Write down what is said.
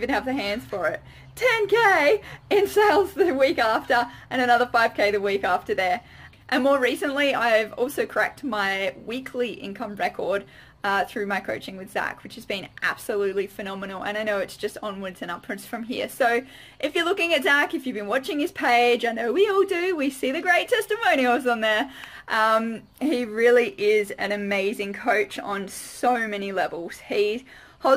even have the hands for it, 10K in sales the week after, and another 5K the week after there. And more recently, I've also cracked my weekly income record uh, through my coaching with Zac, which has been absolutely phenomenal. And I know it's just onwards and upwards from here. So if you're looking at Zac, if you've been watching his page, I know we all do, we see the great testimonials on there. Um, he really is an amazing coach on so many levels. He holds